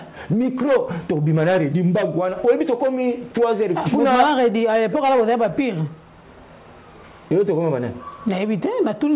micro tobima na redi mbangu wana oyebi tokomi 3 heures ah, kuna redi epoque ala bozaya bapire yo tokomi banani nayebi te batuli